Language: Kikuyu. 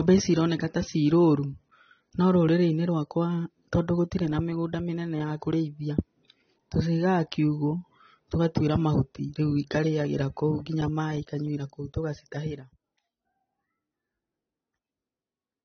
Ng'ombe ici ironeka ta ci rũru, no rũrĩrĩ-inĩ rwakwa tondũ gũtirĩ na mĩgũnda mĩnene ya kũrĩithia, tũciigaga kiugũ tũgatuĩra mahuti ikarĩagĩra kũu, nginya maĩ ikanyuĩra kũu tũgacitahĩra.